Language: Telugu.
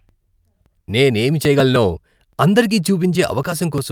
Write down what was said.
నేనేం చేయగలనో అందరికీ చూపించే అవకాశం కోసం